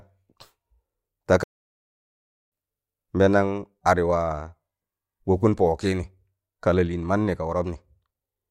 ta nbẹẹmdan adi waa wọkụn pọ wọkịịnị ka lalịịn mannị ka wọrọpnị